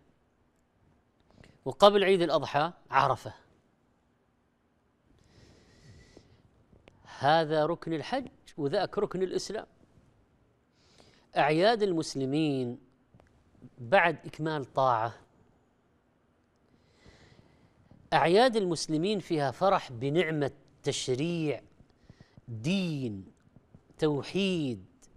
وقبل عيد الأضحى عرفة هذا ركن الحج وذاك ركن الاسلام اعياد المسلمين بعد اكمال طاعه اعياد المسلمين فيها فرح بنعمه تشريع دين توحيد